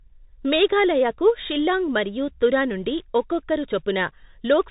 మేఘాలయకు షిల్లాంగ్ మరియు తురా నుండి ఒక్కొక్కరు చొప్పున